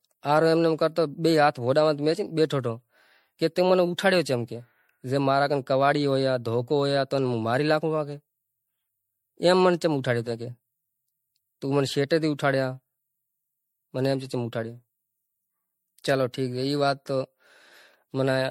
تو ٹھیک سے جے نتھی تو ختم تھے زائے تی برساتاں رے پانڑی میں، بصر روں بیج روں مطلب ای سے کہ بصر روں بیج جکو ریو آنپڑا وڈا واہواسیئاں ڈانڈھیاں واڈھے، ایئے ماں تھائیسے گل، گل ماں تھائیسے بیج ٹھیک سے، بیج تھائیسے تو ای بیج ریوں وڑے